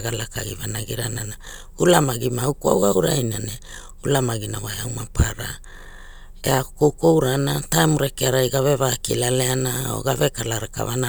ga lakagi vanagi rana na ulamagi ma au kwaova aurai na ne ulamaginawa eau maparara ea koukourana taim rekearai gave vakila leana or gave kalarakavana